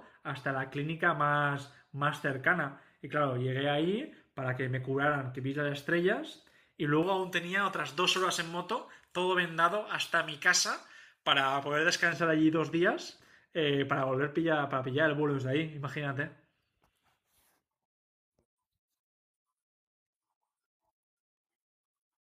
hasta la clínica más, más cercana. Y claro, llegué ahí para que me curaran, que vi las estrellas y luego aún tenía otras dos horas en moto, todo vendado hasta mi casa para poder descansar allí dos días eh, para volver a pillar, para pillar el vuelo desde ahí, imagínate.